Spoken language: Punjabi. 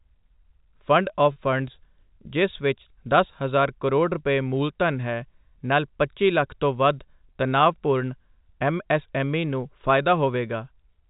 ਫੰਡ ਆਵ੍ ਫੰਡਸ, ਜਿਸ ਵਿੱਚ ਦਸ ਹਜ਼ਾਰ ਕਰੋੜ ਰੁਪਏ ਮੂਲਧਨ ਹੈ, ਨਾਲ ਪੱਚੀ ਲੱਖ ਤੋਂ ਵੱਧ ਤਣਾਅਪੂਰਨ ਐੱਮਐੱਸਐੱਮਈ ਨੂੰ ਫਾਇਦਾ ਹੋਵੇਗਾ।